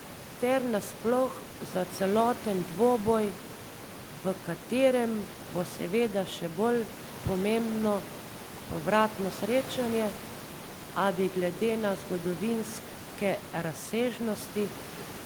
Ter nasploh za celoten dvoboj, v katerem bo seveda še bolj pomembno povratno srečanje, a bi glede na zgodovinske razsežnosti